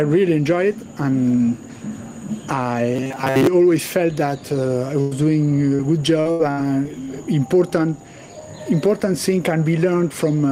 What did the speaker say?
really enjoy it and I, I always felt that uh, I was doing a good job and uh, important important thing can be learned from